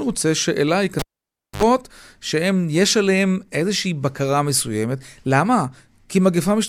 רוצה שאליי ייכנסו לקוחות שהם, יש עליהם איזושהי בקרה מסוימת. למה? כי מגפה